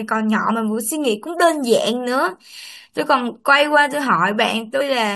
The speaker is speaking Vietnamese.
mình còn nhỏ mà mình suy nghĩ cũng đơn giản nữa. Tôi còn quay qua tôi hỏi bạn tôi là